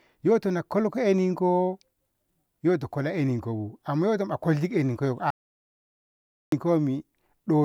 yoto na kolko eninko yoto a gwala eninko bu amma yoto agwala eninko saiko eninko wammi